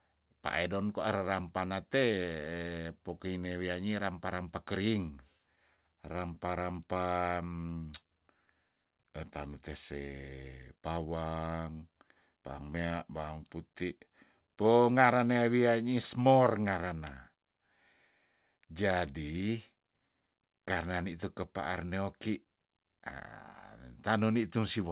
paedon kwa ere rampa nate e pokei nie wia nyi rampa- rampa kering rampa- rampa etamo tese pawang bang mea bang puti po ngarenea wia nyiih smor ngarena jadi karna nitu kepaar neoki hah tano nitu